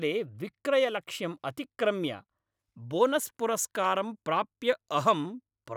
विक्रयलक्ष्यं अतिक्रम्य बोनस्पुरस्कारं प्राप्य अहं